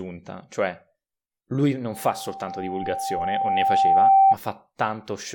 aggiunta, cioè lui non fa soltanto divulgazione, o ne faceva, ma fa tanto